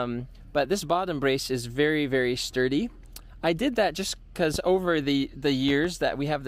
Um, but this bottom brace is very, very sturdy. I did that just because over the the years that we have